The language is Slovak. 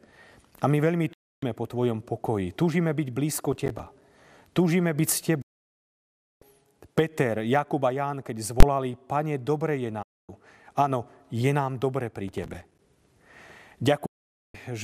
A my veľmi po Tvojom pokoji. Túžime byť blízko Teba. Túžime byť s tebou, Peter, Jakub a Ján, keď zvolali, Pane, dobre je nám tu. Áno, je nám dobre pri tebe. Ďakujeme, že